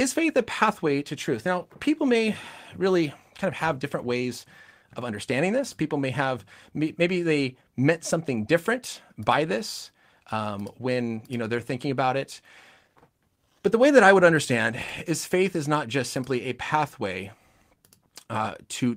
Is faith a pathway to truth? Now, people may really kind of have different ways of understanding this. People may have, maybe they meant something different by this um, when, you know, they're thinking about it. But the way that I would understand is faith is not just simply a pathway uh, to